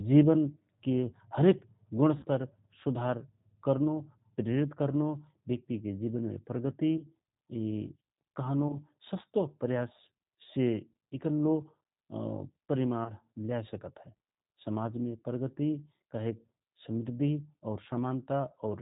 जिवनके हरेक गुणस्तर सुधार करनो प्रेरित करनो ब्यक्तिके जिवनमे प्रगति करनो सस्तो प्रयाससे परिमाण ल्याय सकत हए । समाजमे प्रगति कहेसक समृद्धि, समान्ता और